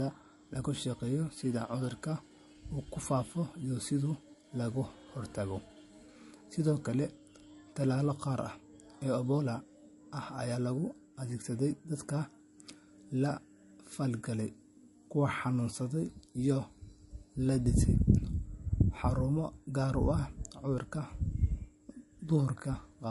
loogu sheego sida cudurka uu ku faafo iyo sida looga hortago. Sidoo kale, tallaallo gaar ah oo Ebola ah ayaa loo adeegsaday dadkii la falgalay kuwa xanuunsaday, iyadoo la dhisay xarumo gaar ah oo dadka cudurka